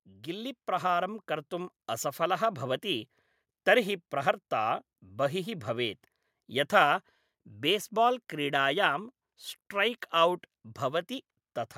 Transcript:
गिल्लिप्रहारं कर्तुं असफलः भवति तर्हि प्रहर्त्ता बहिः भवेत्, यथा बेसबाल्क्रीडायां स्ट्रैक्औट् भवति तथा।